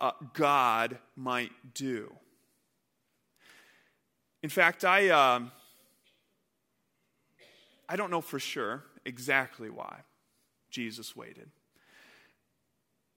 uh, God might do. In fact, I, uh, I don't know for sure exactly why Jesus waited,